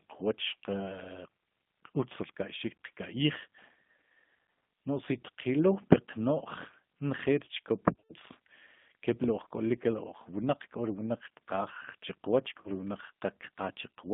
chuq wooch, qa uztz rka'xik qka'yij, no si tyol puq no'j njeel ri chkop utz, kepli ujk'olik wnaq k'ori wnaq tqaaj chiqwoch k'ori wnaq qa tqaaj chiqwooch